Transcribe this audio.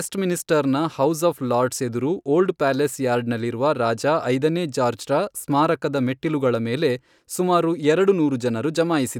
ವೆಸ್ಟ್ಮಿನ್ಸ್ಟರ್ನ House of Lords ಎದುರು, Old Palace ಯಾರ್ಡ್ನಲ್ಲಿರುವ ರಾಜ ಐದನೇ ಜಾರ್ಜ್ರ ಸ್ಮಾರಕದ ಮೆಟ್ಟಿಲುಗಳ ಮೇಲೆ ಸುಮಾರು ಎರಡು ನೂರು ಜನರು ಜಮಾಯಿಸಿದರು.